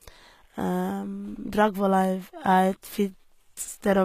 Dragvoll eif er et fint sted